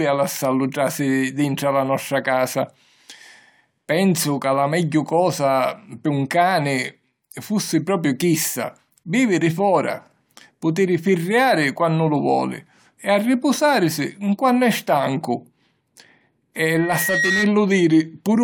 lassallu tràsiri dintra la nostra casa. Pensu ca la megghiu cosa pi un cani fussi propiu chissa: vìviri fora, putiri firriari quannu lu voli e arripusàrisi quannu è stancu. E, lassatimillu diri, puru